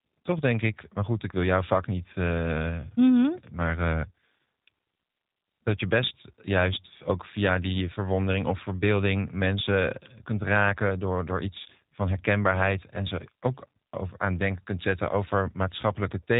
Toch denk ik, maar goed, ik wil jouw vak niet. Eh, mhm. Maar eh, dat je best juist ook via die verwondering of verbeelding mensen kunt raken door, door iets van herkenbaarheid en ze ook over aan denken kunt zetten over maatschappelijke